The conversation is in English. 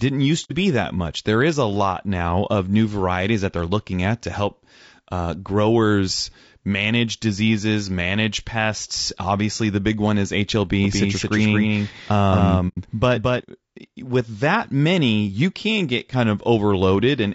didn't used be that much. There is a lot now of new varieties that they're looking at to help uh, growers manage diseases, manage pests. Obviously, the big one is HLB citrus greening. Um, but with that many, you can get kind of overloaded, and,